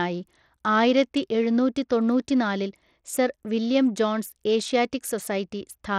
ആയിരത്തി എഴുന്നൂറ്റി തൊണ്ണൂറ്റിനാലിൽ, Sir William Jones Asiatic society